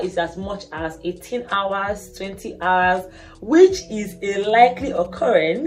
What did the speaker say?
is as much as 18 hours, 20 hours, which is a likely occurrence,